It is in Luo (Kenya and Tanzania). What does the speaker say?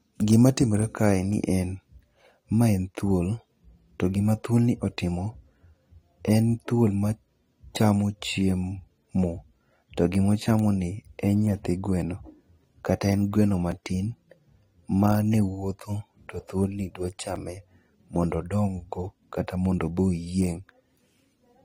Gimatimore kae en ni en, ma en thuol, to gima thuolni otimo, en thuol machamo chiemo, to gimo chamoni, en nyathi gweno kata en gweno matin mane wuotho, to thuolni dwa chame mondo odong go kata mondo obe oyieng'.